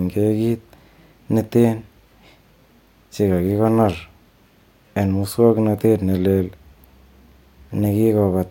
kit neten che kikikonoor en muswoknotet ne leel chekikobataita.